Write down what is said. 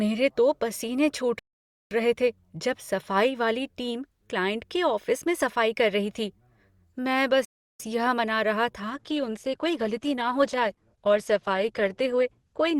मेरे तो पसीने छूट रहे थे जब सफाई वाली टीम क्लाइंट के ऑफिस में सफाई कर रही थी, मैं बस यह मना रहा था कि उनसे कोई गलती न हो जाए और सफाई करते हुए कोई